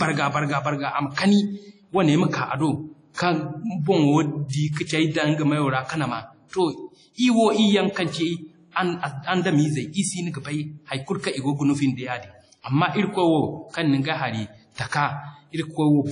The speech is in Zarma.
barga barga barga ama kani wane ma k'a a do ka boŋo di ga cay daŋ nga mayo ra ka nama. To ii wo ii yaŋ kaŋ ci andami zey sino ga bay hay kulu kaŋ nufin da yaadin. Amma irikoy wo kaŋ niŋ ga hari taka irikoy wo